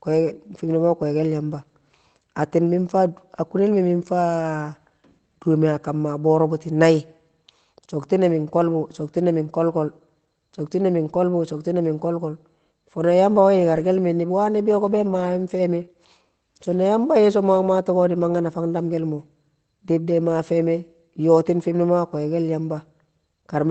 fum ne mo a kwe̱ke̱l yamba atti̱n a ku̱ne̱l me̱ mi̱n faa du̱re̱ me a kam maa bo̱ro̱ bu̱ti̱ nai, sho̱kti̱ne̱ mi̱n ko̱lbu̱ shotine mi̱ ko̱lko̱l, sho̱kti̱ne̱ min ko̱lbu̱ sho̱kti̱ne̱ mi̱ ko̱lko̱l fo̱no̱ yamba we̱ yikar kelme, ni̱bi̱ wani̱ beeko be̱ mayi̱n fe̱me̱ so na yamba yeso mu̱ yang maa tu̱u̱ko di manke̱ na fang morlel mo, yo̱tim fu̱m ne mo a kwe̱ke̱l yamba kar